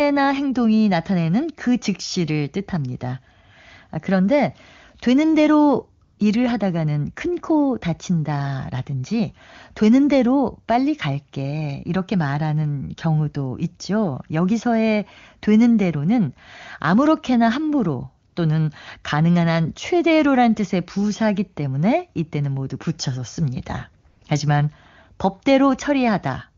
행동이 나타내는 그 즉시를 뜻합니다. 아, 그런데 되는 대로 일을 하다가는 큰 코 다친다라든지 되는 대로 빨리 갈게 이렇게 말하는 경우도 있죠. 여기서의 되는 대로는 아무렇게나 함부로 또는 가능한 한 최대로란 뜻의 부사기 때문에 이때는 모두 붙여서 씁니다. 하지만 법대로 처리하다